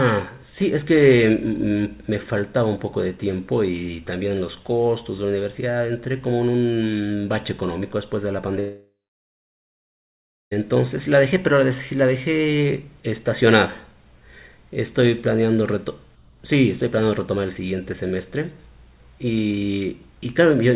sí, es que mm, mm, me faltaba un poco de tiempo y también los costos de la universidad. Entré como en un bache económico después de la pandemia entonces la dejé, pero la dejé, la dejé estacionada. Estoy planeando reto sí, estoy planeando retomar el siguiente semestre. Y, y claro, yo,